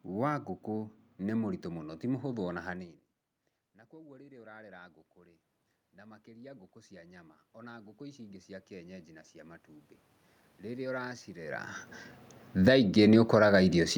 wa ngũkũ, nĩ mũritũ mũno, ti mũhũthũ ona hanini. Na kuoguo rĩrĩa ũrarera ngũkũ-rĩ, na makĩria ngũkũ cia nyama, ona ngũkũ ici ingĩ cia kienyenji na cia matumbĩ, rĩrĩa ũracirera, ,thaa ingĩ nĩũkoraga irio cia cio